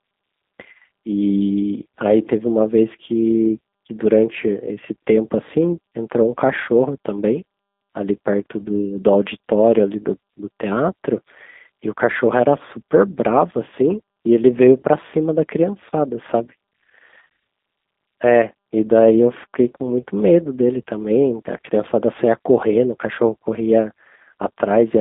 E aí teve uma vez que, que durante esse tempo assim, entrou um cachorro também, ali perto do, do auditório ali do, do teatro. E o cachorro era super bravo, assim, e ele veio pra cima da criançada, sabe? É, e daí eu fiquei com muito medo dele também. A criançada saía correndo, o cachorro corria atrás, e